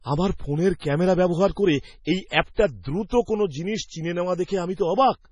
আমার ফোনের ক্যামেরা ব্যবহার করে এই অ্যাপটার দ্রুত কোনও জিনিস চিনে নেওয়া দেখে আমি তো অবাক!